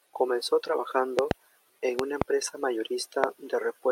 Comenzó trabajando en una empresa mayorista de repuestos